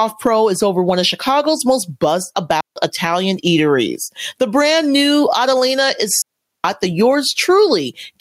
pro is over one of Chicago's most buzzed about Italian eateries. The brand new Adalina is hot that yours truly